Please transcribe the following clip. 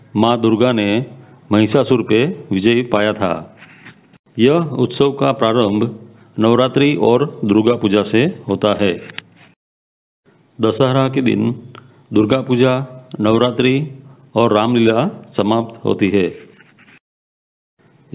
माँ दुर्गा ने महिषासुर पे विजय पाया था यह उत्सव का प्रारंभ नवरात्रि और दुर्गा पूजा से होता है दशहरा के दिन दुर्गा पूजा नवरात्रि और रामलीला समाप्त होती है